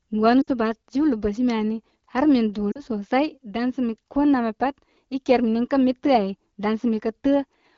Wanu sə baajiwlo bəsimi ani. Har min dolu sosai dan sə mi ko namya pat i ker mi niŋkə' mi tə'ə' ai. Dan sə mi kə' tə'ə.